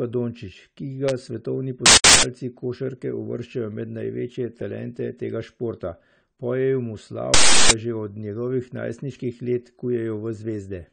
Dončič, ki ga svetovni poznavalci košarke uvrščajo med največje talente tega športa, pojejo mu slavo in ga že od njegovih najstniških let kujejo v zvezde.